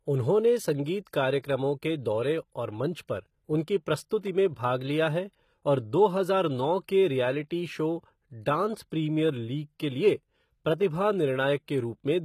उन्होंने संगीत कार्यक्रमओं के दौरे और मंच पर उनकी प्रस्तुति में भाग लिया है और दो हजार नौ के reality show dance premier league के लिए प्रतिभा निर्णायक के रूप में